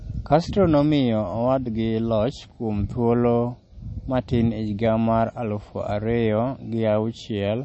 Castro nomiyo owadgi loch kuom thuolo matin e higa mar alafuariyogi auchiel